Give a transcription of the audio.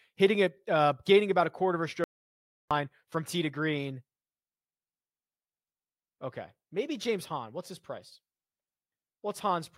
hitting it, uh, gaining about a quarter of a stroke baseline from tee to green. Okay, maybe James Hahn. What's his price? What's Hahn's